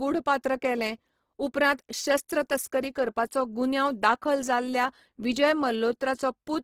गूढ पात्र केलें, उपरांत शस्त्र तस्करी करपाचो गुन्यांव दाखल जाल्ल्या विजय मल्होत्राचो पूत